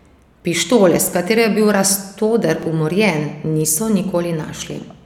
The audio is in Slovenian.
Pištole, s katero je bil Rastoder umorjen, niso nikoli našli.